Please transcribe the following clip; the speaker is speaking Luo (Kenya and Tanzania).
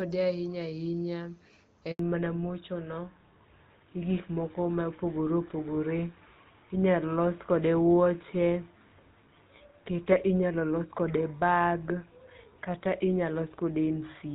kode ahinya ahinya en mana mocho no , gi gik moko mopogore opogore. Inyalo los kode wuoche, kata inyalo los kode bag kata inyalo los kode msip.